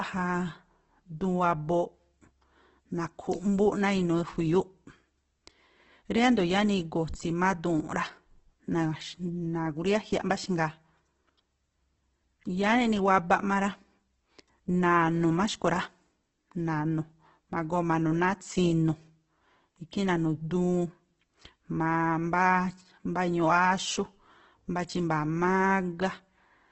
cháꞌja duun wabooꞌ, na̱khu̱ꞌmbúꞌ náa̱ inuu e̱jui̱yúꞌ, riándo̱ yáá nigu̱tsi̱ má duwu̱nꞌ rá na̱gruíyájyaꞌ mbáxngaa, yáá neꞌni wabaꞌ má rá, na̱nu̱ má xkui̱ rá na̱nu̱, ma̱goo ma̱nu̱ náa̱ tsi̱nu̱, ikhí na̱nu̱ duun jma̱a mbáá, mbá iñuuꞌ áxú, mbá chímba̱a̱ mágá,